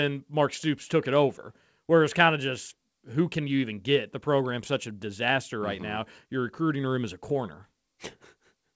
when Mark Stoops took it over, where it's kind of just who can you even get? The program's such a disaster right mm-hmm. now. Your recruiting room is a corner.